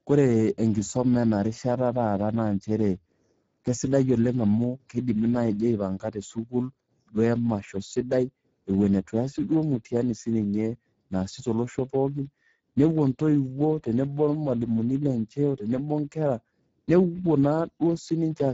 Ore enkisuma enarishata taata naa nchere kesidai oleng' amu keidimi naaji aipanga te CS[school]CS duoo emasho sidai eton etu easi mutiani naasita olosho pooki nepuo intoiwuo tenebo olmalimuni lenye tenebo oo inkera nepuo naaduo sinje aas